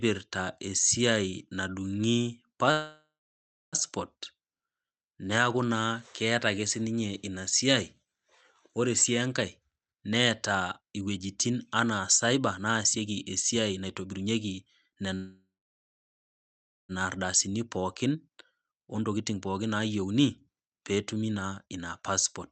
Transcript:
naipirta esiai nadung'i passport, neaku naa keata ake sii ninye ina siai, ore sii enkai neata iwuetin anaa cyber naasieki anaa naitobirunyeki nena siaitin pookin, o ntokitin pookin naayieuni, pee etumi naa ina passport,